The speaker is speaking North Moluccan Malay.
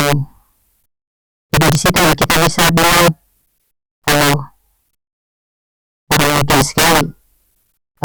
deng jadi disitu yang kita bisa bilang kalo tara mungkin skali